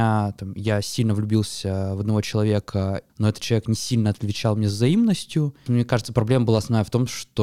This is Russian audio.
меня там, я сильно влюбился в одного человека, но этот человек не сильно отвечал мне взаимностью. Мне кажется, проблема была основная в том,